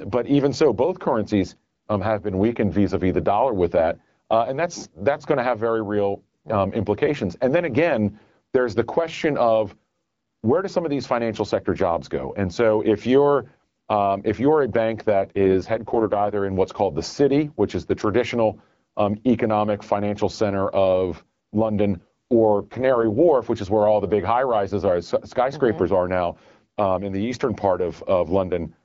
but even so, both currencies um, have been weakened vis-a-vis the dollar with that, uh, and that's that's going to have very real um, mm-hmm. implications. And then again, there's the question of where do some of these financial sector jobs go? And so if you're um, if you're a bank that is headquartered either in what's called the city, which is the traditional um, economic financial center of London, or Canary Wharf, which is where all the big high rises are, skyscrapers mm-hmm. are now um, in the eastern part of, of London,